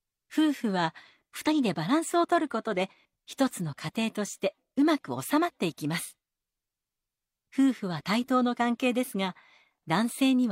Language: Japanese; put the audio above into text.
夫婦は2人でバランスをとることで一つの家庭としてうまく収まっていきます夫婦は対等の関係ですが男性に